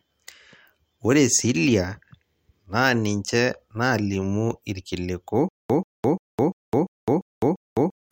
ore cilia naa ninche naalimu irkiliku